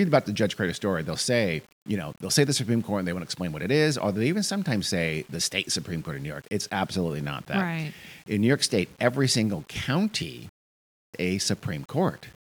about the judge Crater story they'll say you know they'll say the supreme court and they won't explain what it is or they even sometimes say the state supreme court in new york it's absolutely not that right. in new york state every single county a supreme court